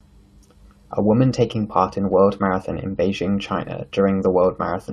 A woman taking part in world marathon in beijing, china during the world marathon